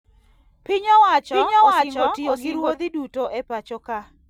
Piny owacho osingo tiyo gi ruodhi duto e e pacho kaa